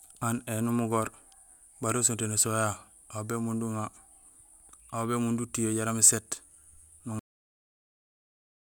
Aan éni umugoor, bala usontéén ésoho yayu, aw bémunde uŋa, aw bémunde utiyo jaraam éséét, nuŋa